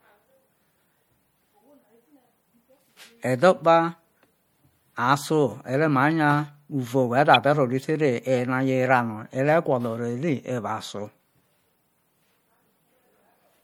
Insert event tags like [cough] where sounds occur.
[hesitation] edhokpa aso ere̠ ma ya uvo wo̠re̠ ka ke rue rai tere he eyena yo̠ erao̠ no̠ ere̠ gwo̠lo̠ orori erao aso